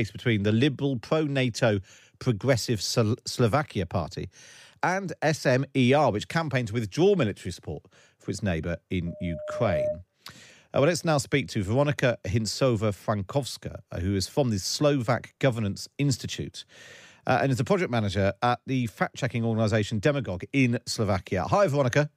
between the liberal, pro NATO, progressive Slovakia party and SMER, which campaigned to withdraw military support for its neighbour in Ukraine. Uh, well, let's now speak to Veronika Hincova Frankovska, uh, who is from the Slovak Governance Institute. Uh, and is the project manager at the fact checking organisation Demagog in Slovakia. Hi, Veronica.